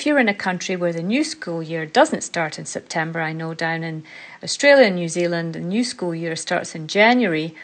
you're in a country where the new school year doesn't start in September, I know down in Australia and New Zealand, the new school year starts in January,